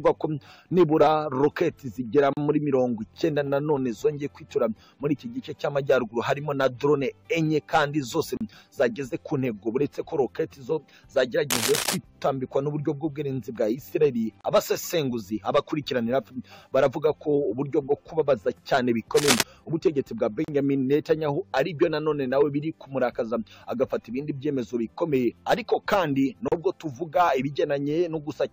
ko nibura roketi zigera muri mirongo icyenda nanone zongeye kwitura muri iki gice cy'amajyaruguru harimo na drone enye kandi zose zageze ku ntego buretse ko roketi zo zagerageje kwitambikwa n'uburyo bw'ubwirinzi bwa isireli abasesenguzi abakurikiranira baravuga ko uburyo bwo kubabaza cyane cyane bikomeye ubutegetsi bwa benjamin netanyahu ari byo nanone nawe biri kumurakaza agafata ibindi byemezo bikomeye ariko kandi nubwo tuvuga ibigendanye no gusakirana